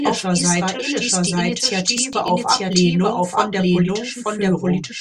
Auf israelischer Seite stieß diese Initiative auf Ablehnung von der politischen Führung.